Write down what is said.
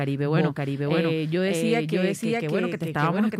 Bocaribe. Bueno, eh, yo decía que, que, bueno, que